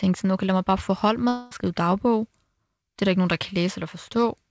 tænkte sådan, okay, lad mig bare forholde mig skrive dagbog. Det er der ikke nogen, der kan læse eller forstå